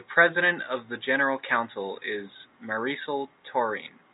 President of the General Council is Marisol Touraine